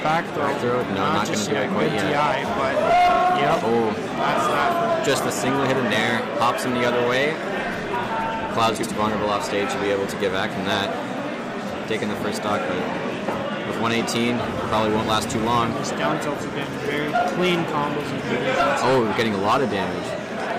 back throw. Back throw? No, not, not going to do it quite yet. DI, but yep. Oh. That's that. Just a single hit in there, pops him the other way. Cloud's too vulnerable off stage to be able to get back from that. Taking the first stock, but with 118, probably won't last too long. His down tilts have been very clean combos. oh, we're getting a lot of damage.